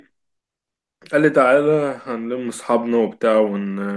قال لي تعالى هنلم اصحابنا وبتاع ون...